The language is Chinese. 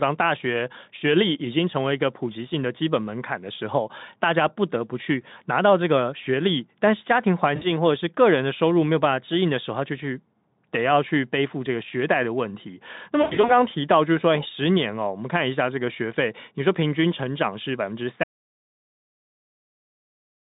当大学学历已经成为一个普及性的基本门槛的时候，大家不得不去拿到这个学历，但是家庭环境或者是个人的收入没有办法支应的时候，他就去。得要去背负这个学贷的问题。那么吕中刚提到，就是说十年哦，我们看一下这个学费。你说平均成长是百分之三